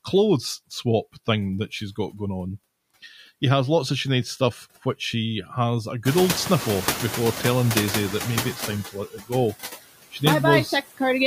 clothes swap thing that she's got going on. He has lots of Sinead stuff, which she has a good old sniff off before telling Daisy that maybe it's time to let it go. Sinead bye bye, sex cardigan.